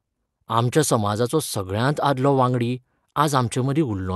आमच्या समाजाचो सगळ्यांत आदलो वांगडी आज आमचे मदीं उल्लोना